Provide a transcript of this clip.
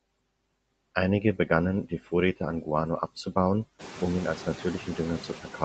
Einige begannen die Vorräte an Guano abzubauen, um ihn als natürlichen Dünger zu verkaufen.